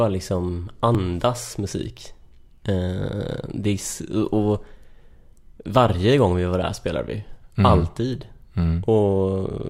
bara liksom andas musik. Eh, det, och varje gång vi var där spelade vi. Mm. Alltid. Mm. Och